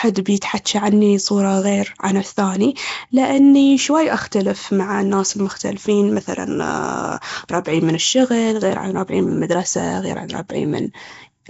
بيتحجى عني بصورة غير عن الثاني لأني شوي أختلف مع الناس المختلفين. مثلاً ربعي من الشغل على ربعي من المدرسة على ربعي من مثلاً